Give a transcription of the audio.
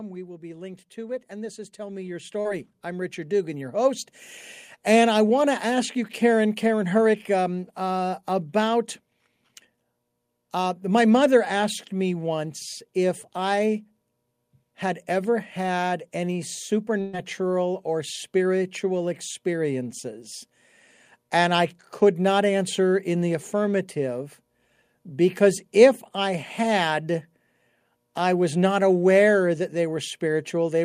We will be linked to it. And this is Tell Me Your Story. I'm Richard Dugan, your host. And I want to ask you, Karen, Karen Herrick, um, uh, about. Uh, my mother asked me once if I had ever had any supernatural or spiritual experiences. And I could not answer in the affirmative because if I had, I was not aware that they were spiritual. They